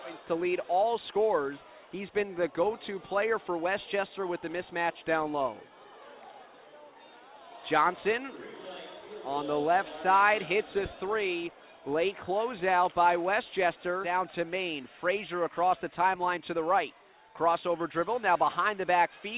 To lead all scores, he's been the go to player for Westchester with the mismatch down low. Johnson on the left side hits a three. Late closeout by Westchester. Down to Maine. Frazier across the timeline to the right. Crossover dribble, now behind the back feed.